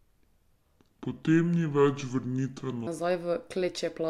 Potem ni več vrnitve nazaj v klečeplazenje.